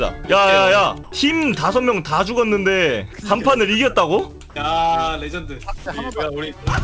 야야야 팀 다섯 명다 죽었는데 한 판을 이겼다고? 야, 레전드. 야, 우리 봐봐.